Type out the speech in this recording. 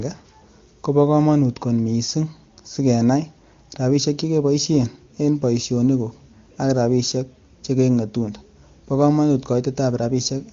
kobo komonut kot missing. Sikenai rabishek chekeboishen en boishonikuk ak rabishek che keng'etunde. Bo komonut koitetab rabishek